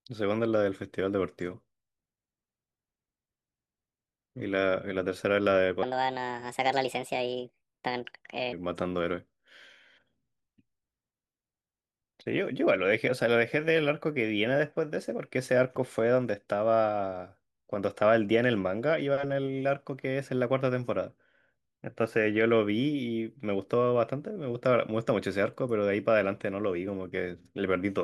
La segunda es la del Festival Deportivo. Y la, y la tercera es la de cuando van a, a sacar la licencia y están eh, matando héroes. Sí, yo, yo igual lo dejé, o sea, lo dejé del arco que viene después de ese, porque ese arco fue donde estaba, cuando estaba el día en el manga, iba en el arco que es en la cuarta temporada. Entonces yo lo vi y me gustó bastante, me gusta, me gusta mucho ese arco, pero de ahí para adelante no lo vi, como que le perdí todo